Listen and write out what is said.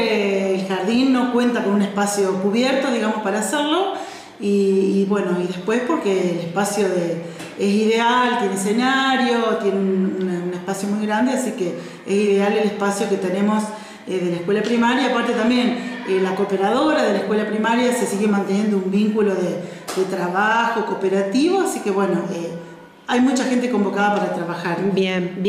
que el jardín no cuenta con un espacio cubierto, digamos, para hacerlo, y, bueno, y después porque el espacio de, es ideal, tiene escenario, tiene un, espacio muy grande, así que es ideal el espacio que tenemos eh, de la escuela primaria, aparte también eh, la cooperadora de la escuela primaria se sigue manteniendo un vínculo de, de trabajo cooperativo, así que bueno, eh, hay mucha gente convocada para trabajar. Bien,